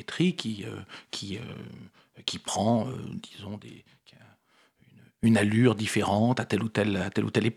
qui, euh, qui, qui prend, disons, des, une allure différente à telle ou telle, à telle, ou telle